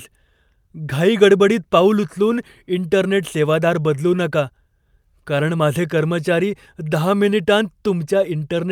घाईगडबडीत पाऊल उचलून इंटरनेट सेवादार बदलू नका, कारण माझे कर्मचारी दहा मिनिटांत तुमच्या इंटरनेट